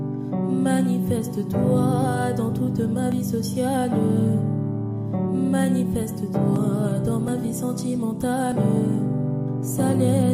Manifeste-toi dans toute ma vie sociale. Manifeste-toi dans ma vie sentimentale. Saléla,